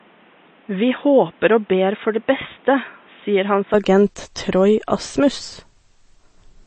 - Vi håper og ber for det beste, sier hans agent Troy Asmus.